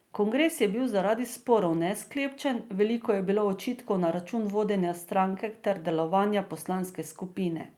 Kongres je bil zaradi sporov nesklepčen, veliko je bilo očitkov na račun vodenja stranke ter delovanja poslanske skupine,